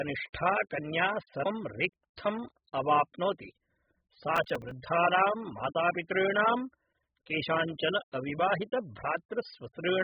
कनिष्ठा कन्या सर्वं रिक्थमवाप्नोति, सा च वृद्धानां मातापितॄणां, केषाञ्चन अविवाहितभ्रातृस्वसॄणां